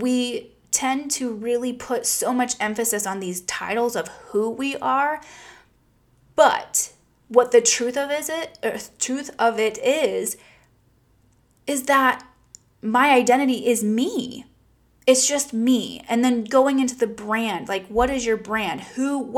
we tend to really put so much emphasis on these titles of who we are, but what the truth of is it er, truth of it is is that my identity is me. It's just me. And then going into the brand, like what is your brand? Who what